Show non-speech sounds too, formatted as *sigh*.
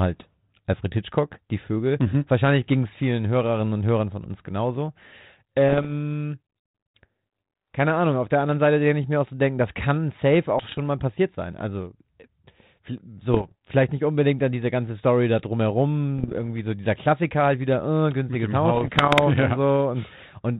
halt Alfred Hitchcock, die Vögel. Mhm. Wahrscheinlich ging es vielen Hörerinnen und Hörern von uns genauso. Ähm, keine Ahnung, auf der anderen Seite denke ich mir auch so denken, das kann safe auch schon mal passiert sein. Also so, vielleicht nicht unbedingt dann diese ganze Story da drumherum, irgendwie so dieser Klassiker halt wieder, äh, günstiges Haus, Haus, gekauft *laughs* ja. und so und, und